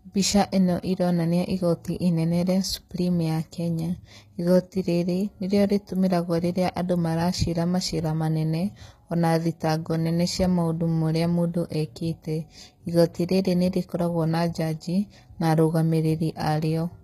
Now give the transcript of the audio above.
Mbica ĩno ironania igoti inene rĩa Supreme ya Kenya. Igoti rĩrĩ , nĩrĩo rĩtũmĩragwo rĩrĩa andũ maracira macira manene, ona thitango nene cia maũndũ marĩa mũndũ ekĩte. Igoti rĩrĩ nĩ rĩkoragwo na njanji, na arũgamĩrĩrĩ arĩo.